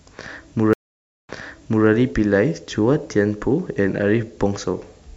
Murali Pillai Chua Thian Poh and Ariff Bongso